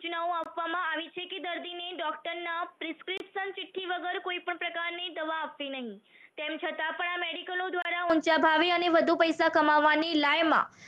સૂચનાઓ આપવામાં આવી છે કે દર્દીને ડોક્ટરના પ્રિસ્ક્રિપ્શન ચિઠ્ઠી વગર કોઈ પણ પ્રકારની દવા આપવી નહીં તેમ છતાં પણ આ મેડિકલો દ્વારા ઊંચા ભાવે અને વધુ પૈસા કમાવાની લાયમાં